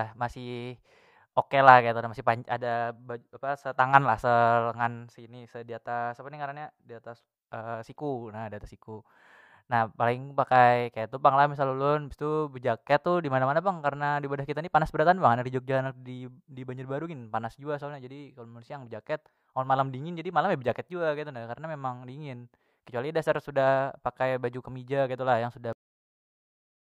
masih okelah ketu nah masih ada setangan lah selengan seini sediatas apa ni ngarannya diatas siku na diatas siku, na paling pakai ketu pang lah misal ulun bistu bejaket tu dimana- mana pang karna diwadah kita ni panas berataan pang handak di jogja handak di banjarbaru gin panas jua soalnya jadi mun siang bejaket amun malam dingin jadi malam ya bejaket jua ketu na karna memang dingin, kecuali dasar sudah pakai baju kemija ketu lah yang sudah